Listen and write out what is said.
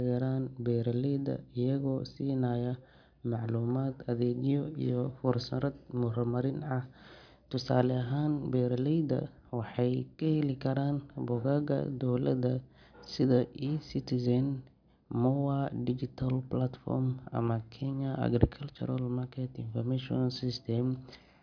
taageeraan beeraleyda iyagoo siinaya macluumaad, adeegyo iyo fursado horumarineed oo casri ah. Tusaale ahaan, beeraleydu waxay ka heli karaan bogagga dowladda sida eCitizen, MoA Digital Platform, ama Kenya Agricultural Market Information System (KAMIS)